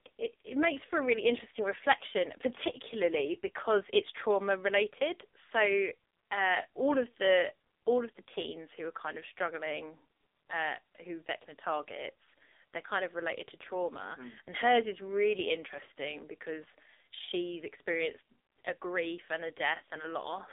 it, it, makes for a really interesting reflection, particularly because it's trauma related. So uh, all of the all of the teens who are kind of struggling, uh, who Vecna targets, they're kind of related to trauma, mm. and hers is really interesting because she's experienced a grief and a death and a loss